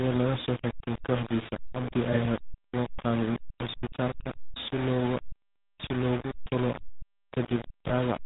laga soo xigtay kooxdiisa, Cabdi ayaa loo qaaday cusbitaalka si loogu tolo kadib dhaawac